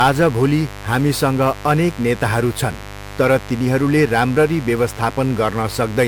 आजभोलि हामीसँग अनेक नेताहरू छन् तर तिनीहरूले राम्ररी व्यवस्थापन गर्न सक्दैनन्।